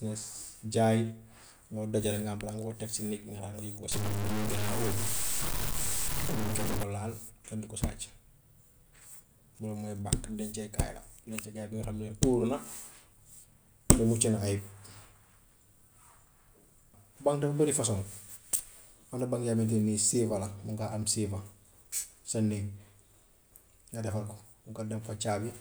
business jaay, loo dajale nga am, balaa nga koo teg si néeg bi nga ne xaaral ma yóbbu ko si banque bi moo gënaa óor boobu kenn du ko laal, kenn du ko sàcc, loolu mooy banque denceekaay la, denceekaay bi nga xam ne óor na te mucc na ayib. Banque dafa bari façon am na banques yoo xamante ne ni mun ngaa am sa néeg nga defar ko, nga def ko caabi,